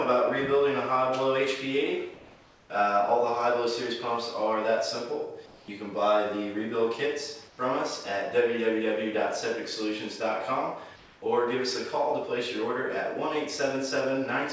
about rebuilding a Hiblow HP80. Uh, all the Hiblow series pumps are that simple. You can buy the rebuild kits from us at www.septicsolutions.com or give us a call to place your order at